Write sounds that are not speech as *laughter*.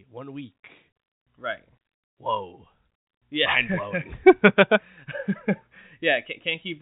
one week. Right. Whoa. Yeah. Mind blowing. *laughs* *laughs* yeah, can't, can't keep